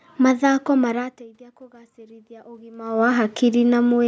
Mathako marateithia kũgacĩrithia ũgima wa hakiri na mwĩrĩ.